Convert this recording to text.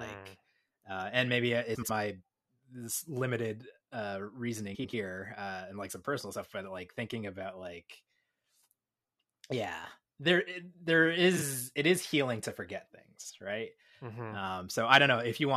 mm. uh, and maybe uh, it's my this limited uh reasoning here uh and like some personal stuff but like thinking about like yeah there eh, there is it is healing to forget things right mm-hmm. um, so i don't know if you